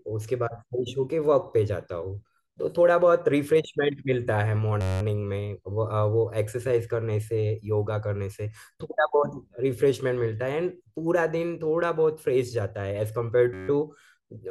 उसके बाद फ्रेश होके वर्क पे जाता हूँ तो थोड़ा बहुत रिफ्रेशमेंट मिलता है मॉर्निंग में वो अ, वो एक्सरसाइज करने से योगा करने से थोड़ा बहुत रिफ्रेशमेंट मिलता है एंड पूरा दिन थोड़ा बहुत फ्रेश जाता है एज कम्पेयर टू